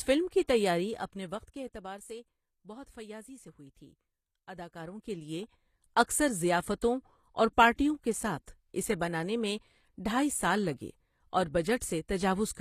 film کی تیاری اپنے وقت کے اعتبار سے بہت فیاضی سے ہوئی تھی اداکاروں کے لیے اکثر ضیافتوں اور پارٹیوں کے ساتھ، اسے بنانے میں ڈھائی سال لگے اور بجٹ سے تجاوز